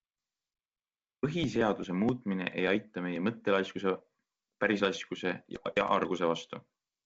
Põhiseaduse muutmine ei aita meie mõttelaiskuse, pärislaiskuse ja arguse vastu.